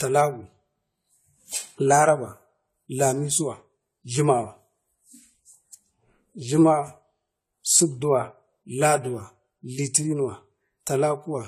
Talagwe Laraba Lamisuwa Jlumawa Jlumawa Subduwa Laduwa Litirinuwa Talakuwa